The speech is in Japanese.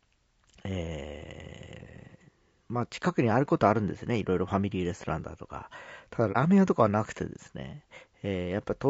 えー、まあ近くにあることあるんですね。いろいろファミリーレストランだとか。ただラーメン屋とかはなくてですね、えー、やっぱ当